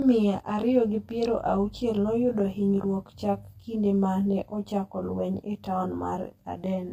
mia ariyo gi piero auchiel noyudo hinyruok chakre kinde ma ne ochako lweny e taon mar Aden.